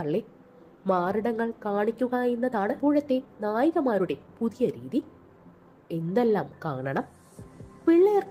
തള്ളി മാറിടങ്ങൾ കാണിക്കുക എന്നതാണ് ഇപ്പോഴത്തെ നായികമാരുടെ പുതിയ രീതി എന്തെല്ലാം കാണണം പിള്ളേർക്ക്